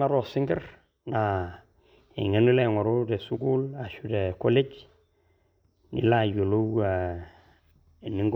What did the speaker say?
oo sinkir naa engeno ilo aing'oru te sukuul ashu te college nilo ayelou eninko